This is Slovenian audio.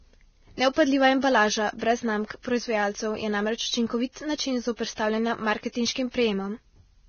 Nevpadljiva embalaža brez znamk proizvajalcev je namreč učinkovit način zoperstavljanja marketinškim prijemom.